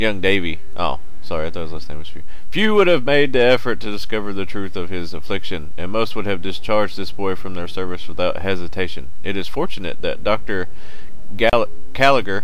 Young Davy. Oh, sorry, I thought his last name was Few. Few would have made the effort to discover the truth of his affliction, and most would have discharged this boy from their service without hesitation. It is fortunate that Dr. Gall- Callagher,